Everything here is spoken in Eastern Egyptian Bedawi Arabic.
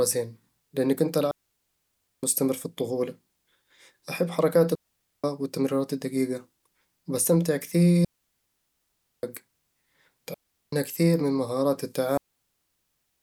زين ، لأنني كنت مستمر في الطفولة أحب حركات المراوغة والتمريرات الدقيقة، وبستمتع كثير منها كثير من مهارات التعاون والتركيز